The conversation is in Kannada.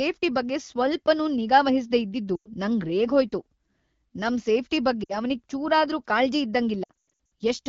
ಸೇಫ್ಟಿ ಬಗ್ಗೆ ಸ್ವಲ್ಚನೂ ನಿಗಾ ವಹಿಸ್ದೇ ಇದ್ದಿದ್ದು ನಂಗ್‌ ರೇಗ್ಹೋಯ್ತು. ನಮ್‌ ಸೇಫ್ಟಿ ಬಗ್ಗೆ ಅವ್ನಿಗ್‌ ಚೂರಾದ್ರೂ ಕಾಳ್ಜಿ ಇದ್ದಂಗಿಲ್ಲ! ಎಷ್ಟ್